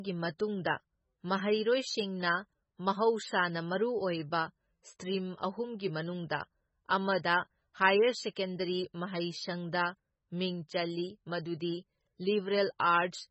ꯃꯇꯨꯡꯗ, ꯃꯍꯩꯔꯣꯏꯁꯤꯡꯅ ꯃꯍꯧꯁꯥꯅ ꯃꯔꯨ ꯑꯣꯏꯕ ꯁ꯭ꯇꯔꯤꯝ ꯑꯍꯨꯝꯒꯤ ꯃꯅꯨꯡꯗ ꯑꯃꯗ ꯍꯥꯏꯌꯔ ꯁꯦꯀꯦꯟꯗꯔꯤ ꯃꯍꯩꯁꯪꯗ ꯃꯤꯡ ꯆꯜꯂꯤ ꯃꯗꯨꯗꯤ ꯂꯤꯕꯦꯔꯜ ꯑꯥꯔꯠꯁ,